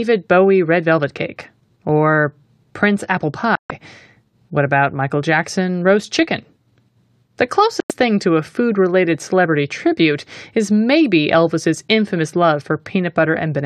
David Bowie red velvet cake? Or Prince apple pie? What about Michael Jackson roast chicken? The closest thing to a food related celebrity tribute is maybe Elvis's infamous love for peanut butter and